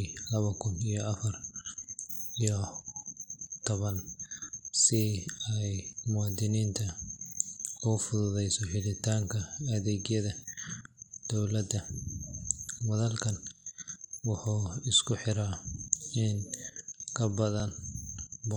laba kun iyo afar iyo toban si ay muwaadiniinta ugu fududeyso helitaanka adeegyada dowladda. Madalkaan wuxuu isku xiraa in ka badan